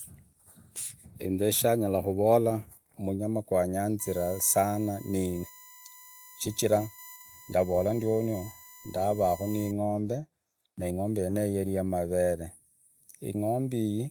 Inze shunyala kuvola munyama gwa nyanzira sana nii ing'ombe, shichira ndavola ndionio ndavaakhu ni ing'ombe na ingombe yeneyo yari ya mavere, ingombe iyii